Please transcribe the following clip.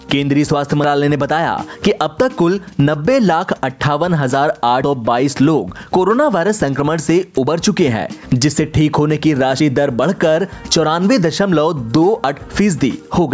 केंद्रीय स्वास्थ्य मंत्रालय ने बताया कि अब तक कुल नब्बे लाख अट्ठावन हजार आठ सौ बाईस लोग कोरोना वायरस संक्रमण से उबर चुके हैं जिससे ठीक होने की राष्ट्रीय दर बढ़कर चौरानवे दशमलव दो आठ फीसदी हो